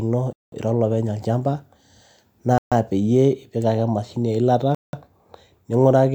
ino ira olopeny olchamba naa peyie ipik ake emashini eilataa ning'uraki